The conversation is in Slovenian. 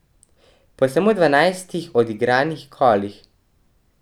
Po samo dvanajstih odigranih kolih.